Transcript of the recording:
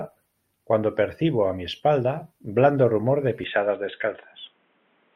cuando percibo a mi espalda blando rumor de pisadas descalzas.